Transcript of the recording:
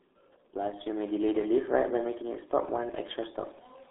plus you may delay the lift ride by making IT stop one extra stop